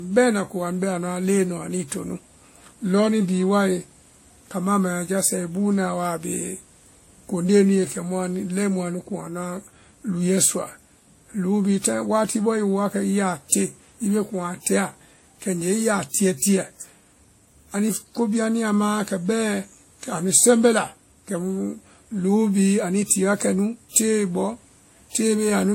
bɛna kó anu bɛ anuã leŋɛ nu anui̍ to nu. lɔne bhíí wae kambá aa manjá jaa sɛe buunaã waa bee kondee nu ye kɛmu anu lɛi mu anu kuŋ anuã luuɛ sɔá, lu bhíí tai wati bɔɔ i wooa kɛ i yaa te kɛ i bee kuŋ a tea kɛgee i yaa tɨɛ tiɛ, anuí ko bhíí anuĩ a maã wakɛ bɛɛ kɛ anu sɛmbɛ la, kɛmu luu bhíí anuĩ te wa kɛ nu tee i bɔ tee bee anu